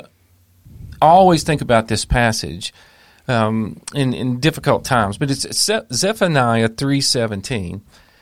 always think about this passage um, in, in difficult times, but it's Zephaniah 3.17,